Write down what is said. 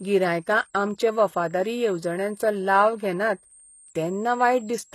गिरायकां आमचे वफादारी येवजण्यांचो लाव घेनात तेन्ना वायट दिसता.